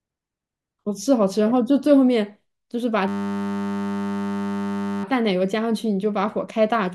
好吃好吃。然后就最后面就是把淡奶油加上去，你就把火开大，准